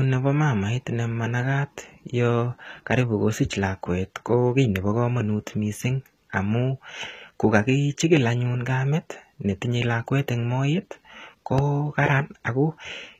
nepo mamait ne manakat yo karibu kosich lakwet ko kiy nepo komonut mising amu kokakichikil anyun kamet netinyei lakwet eng moet ko karan ako